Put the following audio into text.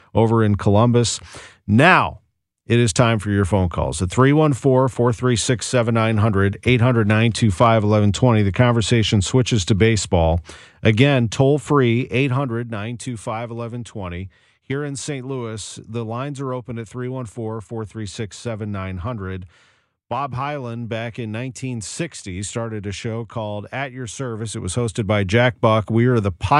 over in Columbus. Now, it is time for your phone calls at 314 436 7900 800 925 1120. The conversation switches to baseball. Again, toll free 800 925 1120. Here in St. Louis, the lines are open at 314 436 7900. Bob Hyland back in 1960 started a show called At Your Service. It was hosted by Jack Buck. We are the